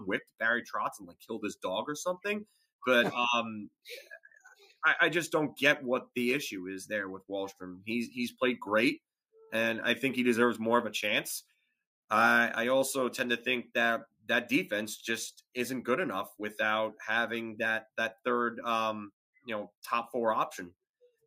whipped Barry Trotz and like killed his dog or something, but um, I, I just don't get what the issue is there with Wahlstrom. He's he's played great, and I think he deserves more of a chance. I, I also tend to think that that defense just isn't good enough without having that that third um, you know top four option.